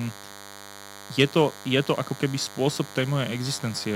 je to, je to ako keby spôsob tej mojej existencie,